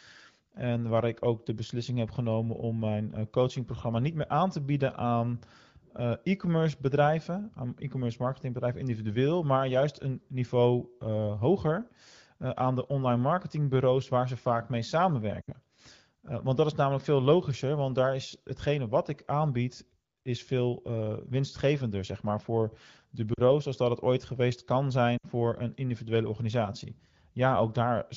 En waar ik ook de beslissing heb genomen om mijn coachingprogramma niet meer aan te bieden aan e-commerce bedrijven, aan e-commerce marketingbedrijven individueel, maar juist een niveau hoger. Eh, aan de online marketingbureaus waar ze vaak mee samenwerken. Eh, want dat is namelijk veel logischer, want daar is hetgene wat ik aanbied, is veel eh, winstgevender, zeg maar, voor de bureaus als dat het ooit geweest kan zijn voor een individuele organisatie. Ja, ook daar